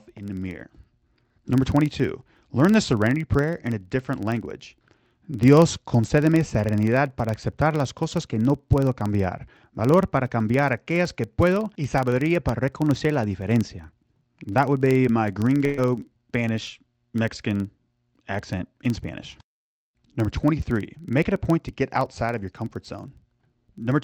in the mirror? Number 22, learn the serenity prayer in a different language. Dios, concédeme serenidad para aceptar las cosas que no puedo cambiar, valor para cambiar aquellas que puedo y sabiduría para reconocer la diferencia. That would be my gringo, Spanish, Mexican accent in Spanish. Number 23, make it a point to get outside of your comfort zone. Number